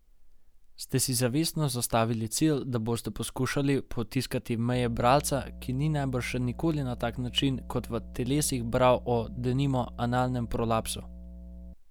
Ste si zavestno zastavili cilj, da boste poskušali potiskati meje bralca, ki ni najbrž še nikoli na tak način kot v Telesih bral o, denimo, analnem prolapsu?